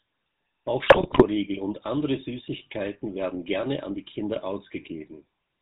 Auch Schokoriegel und andere Süßigkeiten werden gerne an die Kinder ausgegeben.